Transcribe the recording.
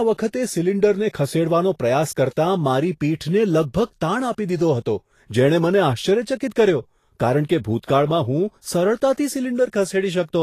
વખતે સિલિન્ડરને ખસેડવાનો પ્રયાસ કરતાં મારી પીઠને લગભગ તાણ આપી દીધો હતો, જેણે મને આશ્ચર્યચકિત કર્યો કારણ કે ભૂતકાળમાં હું સરળતાથી સિલિન્ડર ખસેડી શકતો